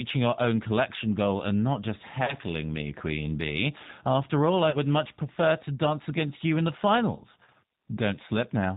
reaching your own collection goal and not just heckling me, Queen Bee. After all, I would much prefer to dance against you in the finals. Don't slip now.